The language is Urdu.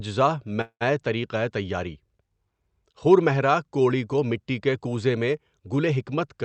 اجزاء مع طریقۂ تیاری: خر مہرہ کَوڑِی کو مٹی کے کوزہ میں گلِ حکمت